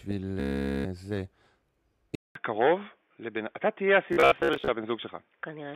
בשביל uh, זה. אם אתה קרוב לבן... אתה תהיה הסיבה לסבל של הבן זוג שלך. כנראה.